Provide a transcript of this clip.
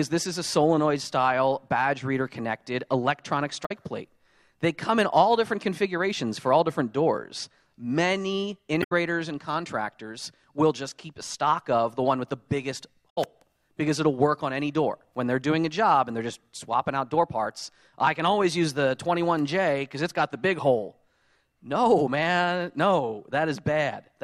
this is a solenoid style badge reader connected electronic strike plate. They come in all different configurations for all different doors. Many integrators and contractors will just keep a stock of the one with the biggest hole because it'll work on any door. When they're doing a job and they're just swapping out door parts, I can always use the 21J because it's got the big hole. No, man, no, that is bad.